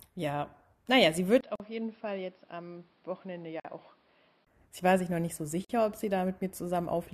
Ja, naja, sie wird auf jeden Fall jetzt am Wochenende ja auch, sie war sich noch nicht so sicher, ob sie da mit mir zusammen auflegen